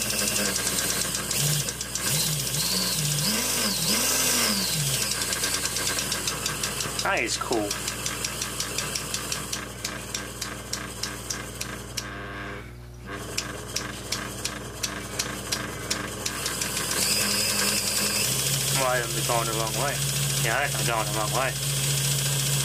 That is cool. why I'm going the wrong way. Yeah, I think I'm going the wrong way.